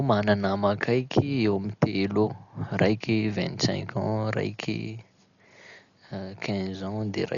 mana nama akaiky eo amin'ny telo eo: raiky vingt cinq ans, raiky quinze ans, de